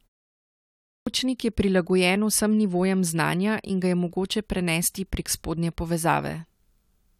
Priročnik je prilagojen vsem nivojem znanja in ga je mogoče prenesti prek spodnje povezave.